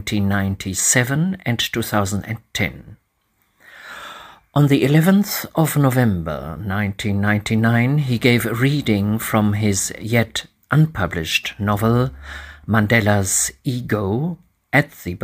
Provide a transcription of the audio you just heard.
1997 and 2010. On the 11th of November 1999, he gave a reading from his yet unpublished novel, Mandela's Ego at the